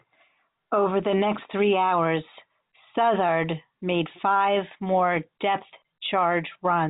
Over the next three hours "Southard" made five more depth-charge